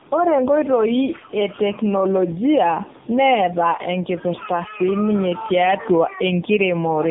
Ore enkoitoi e teknolojia neeta enkipirta siininye tiatua enkiremore.